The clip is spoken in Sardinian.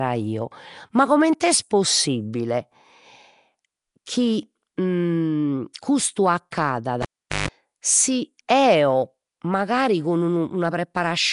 naraio ma coment'est possibbile chi custu accadat si eo mancari cun unu una preparascione